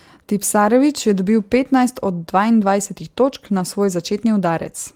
Tipsarević je dobil petnajst od dvaindvajsetih točk na svoj začetni udarec.